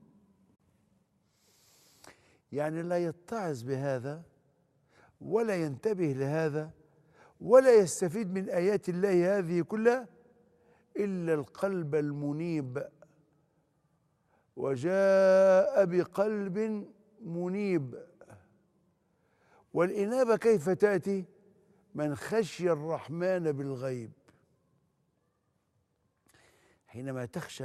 يعني لا يتعظ بهذا ولا ينتبه لهذا ولا يستفيد من آيات الله هذه كلها الا القلب المنيب وجاء بقلب منيب والانابه كيف تاتي من خشي الرحمن بالغيب حينما تخشى